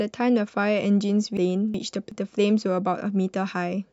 the time the fire engines reached the plane the flames were about A meter high